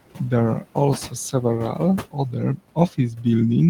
There are also several other office buildings